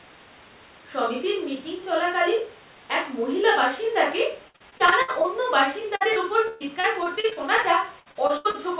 সমিতির মিটিং চলাকালীন এক মহিলা বাসিন্দাকে টানা অন্য বাসিন্দাদের ওপর চিৎকার করতে শোনাটা অসহ্যকর